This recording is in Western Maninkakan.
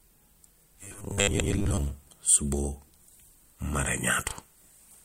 Iyoo, nŋa ňiŋ ne loŋ suboo maraňaa to.